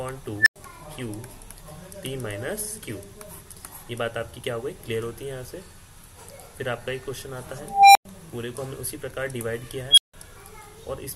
upon two q p minus q ये बात आपकी क्या हो गई क्लियर होती है यहाँ से फिर आपका एक क्वेश्चन आता है पूरे को हमने उसी प्रकार डिवाइड किया है और इसमें